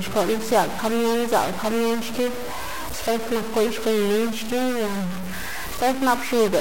xkuꞌn siaꞌga kamion idzaꞌl kamion xki, spej nka gun xwiy minn xki y spej nak xiuga